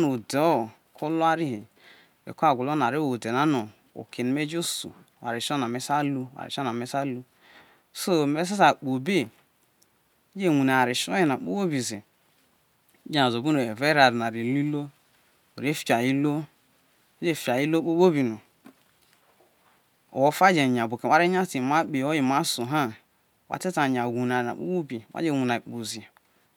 olua ri ni reko a gwolo a re wo ode̱ o oke no rue jo osu oware tho na me sai lu, so me̱ ta kpo obe me je wune oware tio ye ria kpokpobi ze, me je iya ze obone mere je̱ ro eware na kpobi ro lu irwo, fia ho iluo kpokpibi no owho fe je ya bo oke no ma re nya te ima kpe na yo ma so ha ate ta nya ye wene eware nana kpobi, aje wune a re kpozi a je wune̱ re kpizi